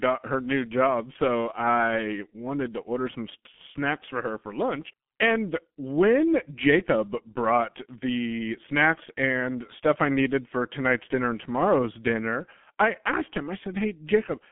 got her new job, so I wanted to order some s- snacks for her for lunch. And when Jacob brought the snacks and stuff I needed for tonight's dinner and tomorrow's dinner, I asked him, I said, Hey, Jacob,